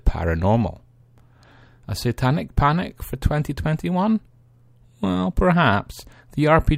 paranormal. A satanic panic for 2021? Well, perhaps. The RPGs